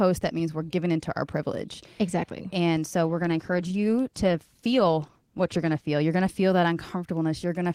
post that means we're giving into our privilege exactly and so we're going to encourage you to feel what you're going to feel you're going to feel that uncomfortableness you're going to